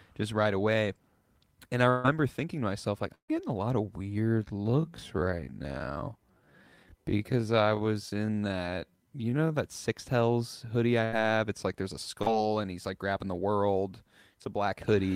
just right away. And I remember thinking to myself, like, I'm getting a lot of weird looks right now because I was in that you know that Six Hells hoodie I have. It's like there's a skull and he's like grabbing the world. It's a black hoodie.